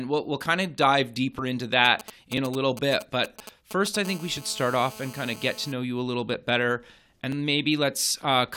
we'll, we'll kind of dive deeper into that in a little bit. But first, I think we should start off and kind of get to know you a little bit better, and maybe let's uh,